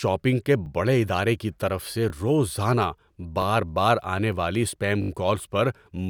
shopping کے بڑے ادارے کی طرف سے روزانہ بار بار آنے والی اسپیم کالز پر